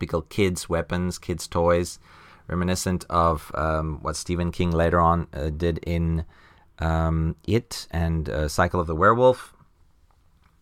Typical kids' weapons, kids' toys, reminiscent of um, what Stephen King later on uh, did in um, It and uh, Cycle of the Werewolf.